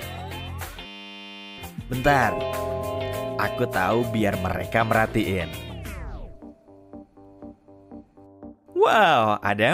Bentar, aku tahu biar mereka merhatiin. Wow, Adam,